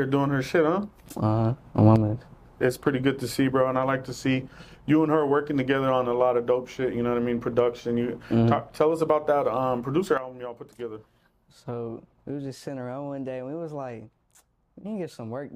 doing her shit, huh? Uh, I'm on it it's pretty good to see, bro. And I like to see you and her working together on a lot of dope shit. You know what I mean? Production. You mm-hmm. talk, tell us about that um, producer album y'all put together. So we was just sitting around one day and we was like, we need to get some work